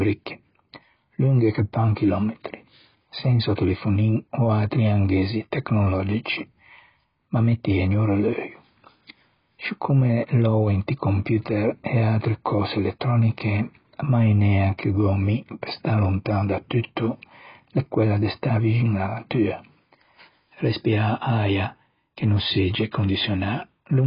bricchi, longhe che pan chillòmetri, sensa telefonin ò atri angæzi tecnològici ma me tëgno o releuio. Scicomme lou inti computer e atre cöse elettròniche a mainea che gh'ò mi pe stâ lontan da tutto l'é quella de stâ vixin a-a natua, respiâ äia ch'a no segge condiçionâ,